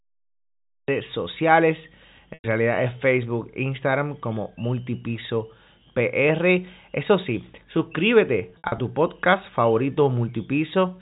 redes sociales realidad es Facebook, Instagram como Multipiso PR. Eso sí, suscríbete a tu podcast favorito Multipiso,